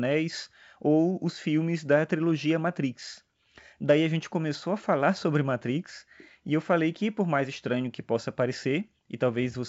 Anéis ou os filmes da trilogia Matrix. Daí a gente começou a falar sobre Matrix e eu falei que, por mais estranho que possa parecer, e talvez você